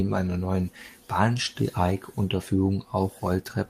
einer neuen Bahnsteigunterführung auch Rolltreppen